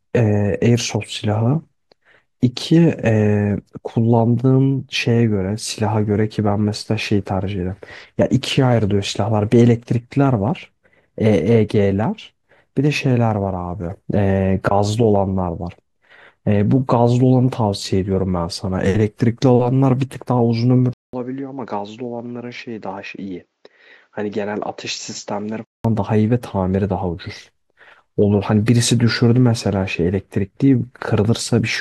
eee airsoft silahı. İki, eee, kullandığım şeye göre, silaha göre ki ben mesela şeyi tercih ederim. Ya ikiye ayrılıyor silahlar. Bir elektrikliler var. EEG'ler. Bir de şeyler var abi. Eee, gazlı olanlar var. Eee, bu gazlı olanı tavsiye ediyorum ben sana. Elektrikli olanlar bir tık daha uzun ömürlü olabiliyor ama gazlı olanların şeyi daha şey- iyi. Hani genel atış sistemleri falan daha iyi ve tamiri daha ucuz. Olur hani birisi düşürdü mesela şey elektrikli kırılırsa bir şey